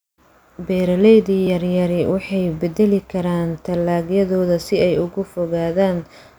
Beeralayda yaryari waxay bedeli karaan dalagyadooda si ay uga fogaadaan